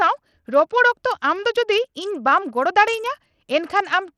ᱥᱟᱶ ᱨᱚᱯᱚᱲ ᱚᱠᱛᱚ ᱟᱢ ᱫᱚ ᱡᱩᱫᱤ ᱤᱧ ᱵᱟᱢ ᱜᱚᱲᱚ ᱫᱟᱲᱮᱭᱟᱹᱧᱟᱹ, ᱮᱱᱠᱷᱟᱱ ᱟᱢ